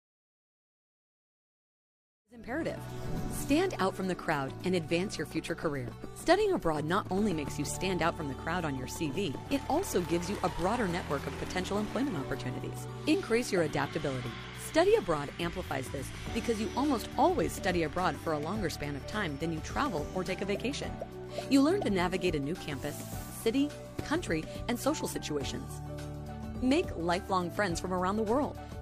learning how to view things from another's perspective is imperative. Stand out from the crowd and advance your future career. Studying abroad not only makes you stand out from the crowd on your CV, it also gives you a broader network of potential employment opportunities. Increase your adaptability. Study abroad amplifies this because you almost always study abroad for a longer span of time than you travel or take a vacation. You learn to navigate a new campus, city, country, and social situations. Make lifelong friends from around the world.